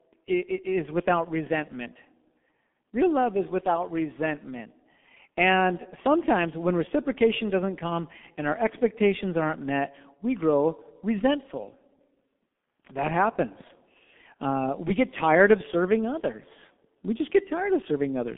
is without resentment. Real love is without resentment. And sometimes when reciprocation doesn't come and our expectations aren't met, we grow resentful. That happens. Uh, we get tired of serving others. We just get tired of serving others.